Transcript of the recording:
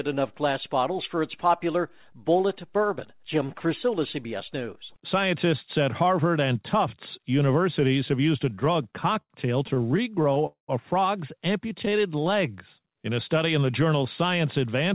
enough glass bottles for its popular Bulleit Bourbon. Jim Krasula, CBS News. Scientists at Harvard and Tufts universities have used a drug cocktail to regrow a frog's amputated legs. In a study in the journal Science Advances,